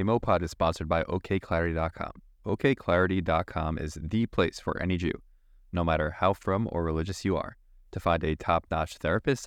MoPod is sponsored by OKClarity.com. OKClarity.com is the place for any Jew, no matter how from or religious you are to find a top notch therapist,